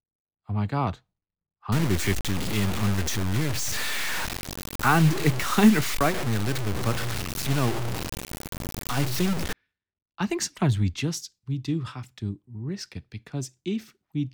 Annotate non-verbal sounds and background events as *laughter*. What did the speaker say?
oh my God, I'm going to be 50 in under two years. And it *laughs* kind of frightened me a little bit, but you know, I think I think sometimes we just we do have to risk it because if we